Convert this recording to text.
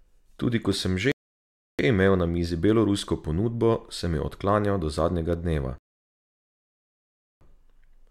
Tudi ko sem že imel na mizi belorusko ponudbo, sem jo odklanjal do zadnjega dneva.